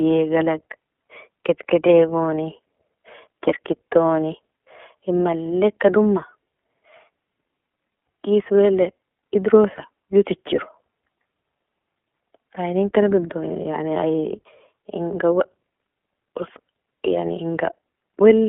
oyee galag, kedkedi goni, jerked toni, in malleka doma, kies weala edrosa jo tichiro, ay inen karamido yani ay inga wel yani inga